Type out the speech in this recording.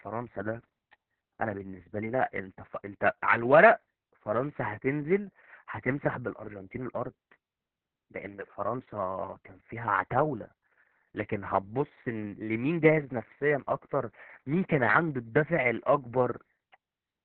فرنسا ده انا بالنسبة لي لا انت ف... انت على الورق فرنسا هتنزل هتمسح بالارجنتين الارض لان فرنسا كان فيها عتاولة لكن هتبص إن لمين جاهز نفسيا اكتر مين كان عنده الدافع الاكبر